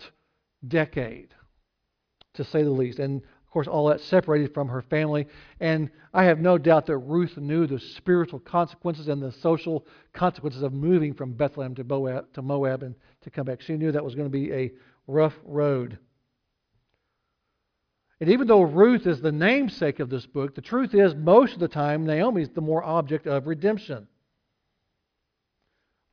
decade, to say the least. And of course, all that separated from her family. And I have no doubt that Ruth knew the spiritual consequences and the social consequences of moving from Bethlehem to Moab, to Moab and to come back. She knew that was going to be a rough road. And even though Ruth is the namesake of this book, the truth is, most of the time, Naomi is the more object of redemption.